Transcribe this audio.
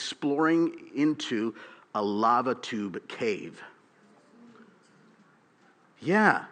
exploring into a lava tube cave. Yeah,